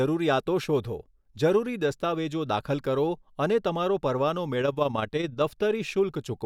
જરૂરિયાતો શોધો, જરૂરી દસ્તાવેજો દાખલ કરો અને તમારો પરવાનો મેળવવા માટે દફતરી શુલ્ક ચૂકવો.